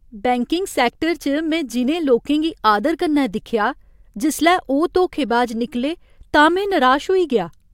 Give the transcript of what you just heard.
Banking sector च में जि'नें लोकें गी आदर कन्नै दिक्खेआ, जिसलै ओह् धोखेबाज निकले तां में निराश होई गेआ ।